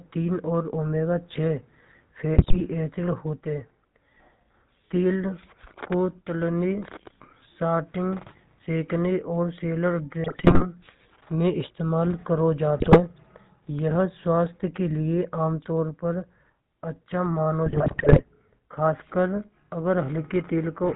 थ्री और omega six fatty acids होते हय। तेल को तलाने सेटिंग सेकने और सोलर ड्रेसिंग में इस्तमाल करौ जातौ हय। यह स्वास्थ्य के लिए अक्सर पर अच्छा मानौ जातौ हय। खासकर अगर हल्की तेल को